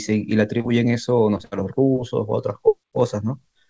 dicen, y le atribuyen eso, no sé, a los rusos o a otras co- cosas, ¿no?